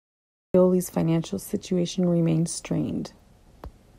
Paoli's financial situation remained strained.